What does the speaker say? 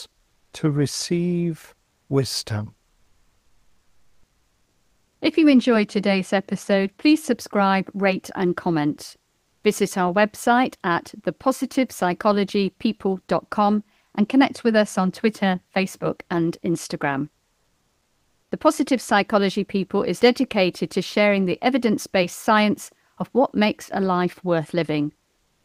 to receive wisdom. If you enjoyed today's episode, please subscribe, rate, and comment. Visit our website at thepositivepsychologypeople.com and connect with us on Twitter, Facebook, and Instagram. The Positive Psychology People is dedicated to sharing the evidence based science of what makes a life worth living.